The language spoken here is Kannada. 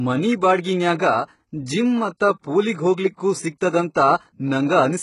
ಮನಿ ಬಾಡ್ಗಿನ್ಯಾಗ ಜಿಮ್ ಮತ್ತ ಪೂಲಿಗ್ ಹೋಗ್ಲಿಕ್ಕೂ ಸಿಗ್ತದಂತ ನಂಗ